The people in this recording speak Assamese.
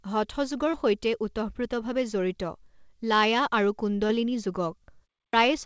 হঠ যোগৰ সৈতে ওতঃপ্ৰোতভাৱে জড়িত লায়া আৰু কুণ্ডলিনি যোগক প্ৰায়ে